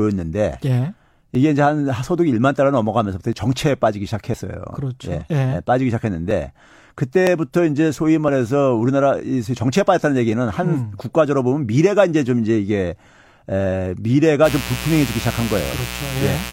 보였는데 예. 이게 이제 한 소득이 1만 달러 넘어가면서부터 정체에 빠지기 시작했어요. 그렇죠. 예. 예. 예 빠지기 시작했는데 그때부터 이제 소위 말해서 우리나라 정치에 빠졌다는 얘기는 한 음. 국가적으로 보면 미래가 이제 좀 이제 이게 에, 미래가 좀 불투명해지기 시작한 거예요. 그렇죠. 예. 예.